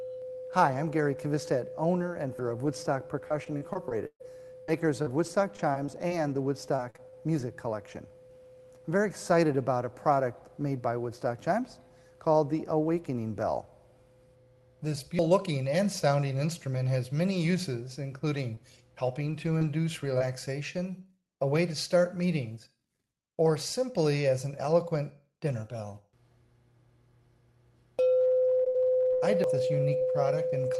Hi, I'm Garry Kvistad, owner and founder of Woodstock Percussion Incorporated, makers of Woodstock Chimes and the Woodstock Music Collection. I'm very excited about a product made by Woodstock Chimes called the Awakening Bell. This beautiful looking and sounding instrument has many uses, including helping to induce relaxation, a way to start meetings, or simply as an eloquent dinner bell. I developed this unique product in